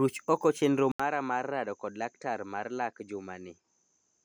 Ruch oko chenro mara mar rado kod laktar mar lak jumani.